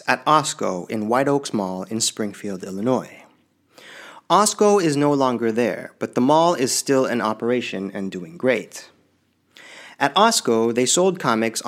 at Osco in White Oaks Mall in Springfield, Illinois. Osco is no longer there, but the mall is still in operation and doing great. At Osco, they sold comics